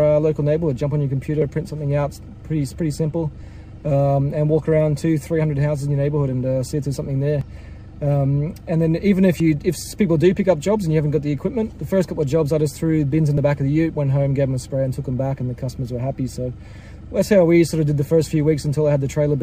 uh, local neighborhood. Jump on your computer, print something out, it's pretty, pretty simple, um, and walk around two, 300 houses in your neighborhood and uh, see if there's something there. Um, and then even if you if people do pick up jobs and you haven't got the equipment, the first couple of jobs I just threw bins in the back of the ute, went home, gave them a spray and took them back and the customers were happy. So that's how we sort of did the first few weeks until I had the trailer